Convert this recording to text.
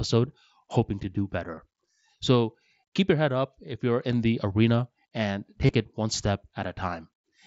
episode, hoping to do better. So keep your head up if you're in the arena and take it one step at a time.